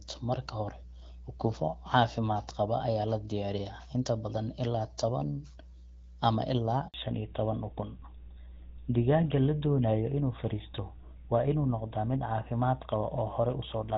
Marka hore, ukumo caafimaad qaba ayaa la diyaariyaa, inta badan ilaa tawan ama ilaa shan iyo tawan ukun. Digaagga la doonayo inuu fadhiisto waa inuu noqdaa mid caafimaad qaba oo hore u soo